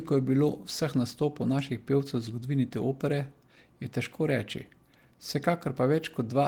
je bilo vseh nastopov naših pevcev v zgodovini te opere, je težko reči, vsekakor pa več kot dva